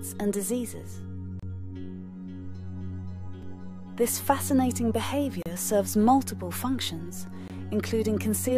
and diseases. This fascinating behavior serves multiple functions, including concealing